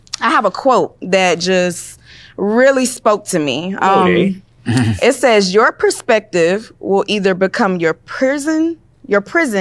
I have a quote that just really spoke to me. Um, okay. it says, Your perspective will either become your prison, your prison,